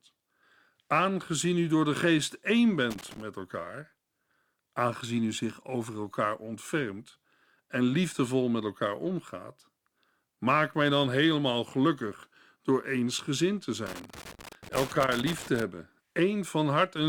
aangezien u door de geest één bent met elkaar, aangezien u zich over elkaar ontfermt en liefdevol met elkaar omgaat. Maak mij dan helemaal gelukkig door eensgezind te zijn, elkaar lief te hebben, één van hart en